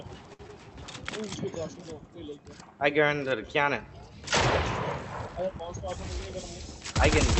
I अंदर क्या I can do